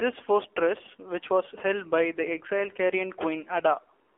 this fortress which was held by the exiled Carian Queen Ada.